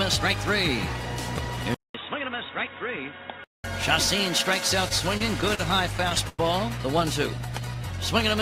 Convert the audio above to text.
a miss, strike three. Here's a swing and a miss, strike three. Chacin strikes out swinging, good high fastball, the 1-2. Swing and